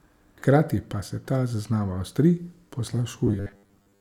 Hkrati pa se ta zaznava ostri, poslabšuje.